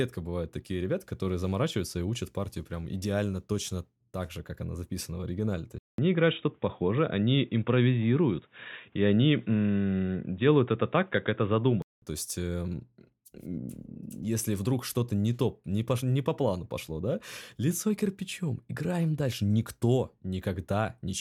редко бывают такие ребят, которые заморачиваются и учат партию прям идеально, точно так же, как она записана в оригинале. То есть они играют что-то похожее, они импровизируют, и они м- делают это так, как это задумано. То есть эм, если вдруг что-то не то, не по, не по плану пошло, да, лицо кирпичом, играем дальше, никто никогда